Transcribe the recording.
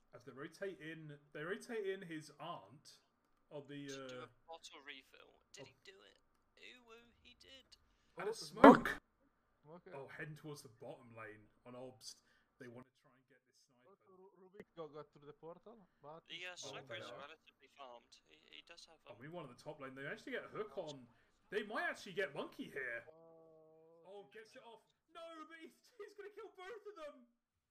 As they rotate in, they rotate in his aunt on the. Uh, do a uh, bottle refill. Did of... he do it? Ooh, woo, he did. And oh, a smoke. smoke. Okay. Oh, heading towards the bottom lane on Obst. They want to try and get this sniper. Rubik got, got through the portal, but... Yeah, oh, sniper oh, is relatively farmed. He, he does have... A... I we um, want the top lane. They actually get a hook on... They might actually get Monkey here. Oh, oh gets it off. No, but he's, he's going to kill both of them.